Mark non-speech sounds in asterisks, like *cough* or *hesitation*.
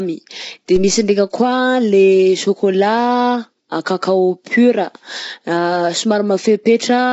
de misy ndraika koa anh lay chocolat à cacao pur, *hesitation* somary mafaipaitra